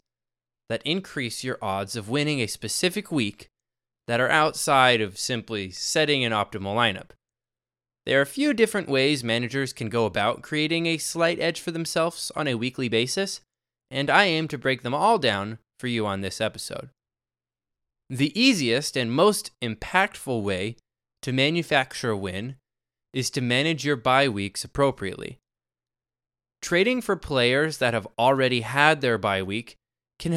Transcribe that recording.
that increase your odds of winning a specific week that are outside of simply setting an optimal lineup. There are a few different ways managers can go about creating a slight edge for themselves on a weekly basis, and I aim to break them all down for you on this episode. The easiest and most impactful way to manufacture a win is to manage your bye weeks appropriately. Trading for players that have already had their bye week can